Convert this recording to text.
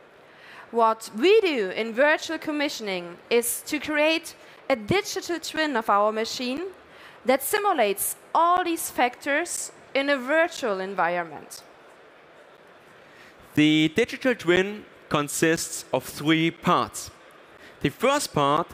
What we do in virtual commissioning is to create a digital twin of our machine that simulates all these factors in a virtual environment. The digital twin consists of three parts. The first part